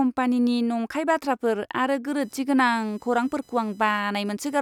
कम्पानिनि नंखाय बाथ्राफोर आरो गोरोनथिगोनां खौरांफोरखौ आं बानाय मोनसोगारबाय!